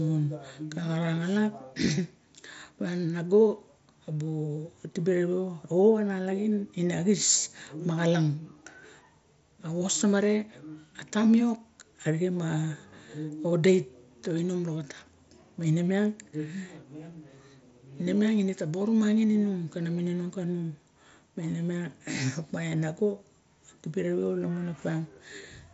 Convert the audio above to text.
mon ka raxap nagu ebu tibe rawio ao xa nalaxin ine xo ma xalang a wos tomare atomion arixem maxodait tawa inon loxotam mani miang intaba orumangin inung kana mininong kanu ma ine miang opa e nago suk tibe rawio opiang